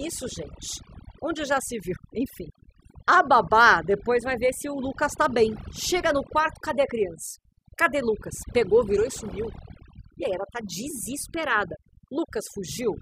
isso, gente. Onde já se viu? Enfim. A babá depois vai ver se o Lucas tá bem. Chega no quarto, cadê a criança? Cadê Lucas? Pegou, virou e sumiu. E aí ela tá desesperada. Lucas fugiu?